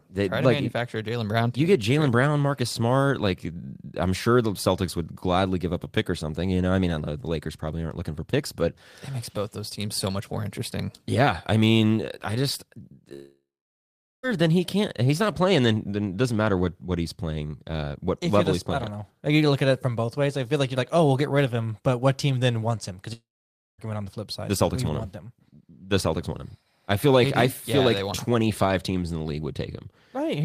they, try to like, manufacture Jaylen Brown. You get Jaylen Brown, Marcus Smart. Like, I'm sure the Celtics would gladly give up a pick or something. You know, I mean, I know the Lakers probably aren't looking for picks, but it makes both those teams so much more interesting. Yeah, I mean, I just then he can't. He's not playing. Then then it doesn't matter what what he's playing, uh, what if level just, he's playing. I don't know. Like you look at it from both ways. I feel like you're like, oh, we'll get rid of him, but what team then wants him? Because argument on the flip side. The Celtics want, want him. them. The Celtics want him. I feel like I feel yeah, like twenty five teams in the league would take him. Right